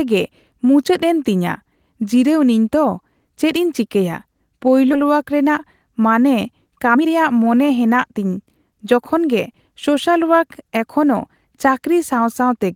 ᱛᱮᱜᱮ ᱢᱩᱪᱟᱹᱫ ᱮᱱ ᱛᱤᱧᱟ ᱡᱤᱨᱟᱹᱣ ᱤᱱᱟᱹᱧ ᱛᱚ ᱪᱮᱫ ᱤᱧ ᱪᱤᱠᱟᱭᱟ ᱾ ᱯᱳᱭᱞᱳ ᱳᱟᱨᱠ ᱨᱮᱱᱟᱜ ᱢᱟᱱᱮ ᱠᱟᱹᱢᱤ ᱨᱮᱭᱟᱜ ᱢᱚᱱᱮ ᱦᱮᱱᱟᱜ ᱛᱤᱧ ᱩᱱᱠᱷᱚᱱ ᱜᱮ ᱥᱳᱥᱟᱞ ᱳᱟᱨᱠ ᱮᱠᱷᱚᱱᱳ ᱪᱟᱠᱨᱤ ᱥᱟᱣ ᱥᱟᱣ ᱛᱮᱜᱮ᱾